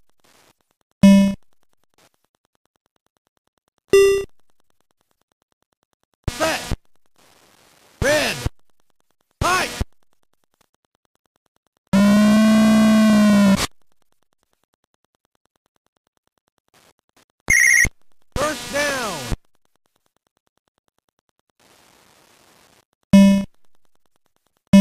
Fat. Red. White. First down.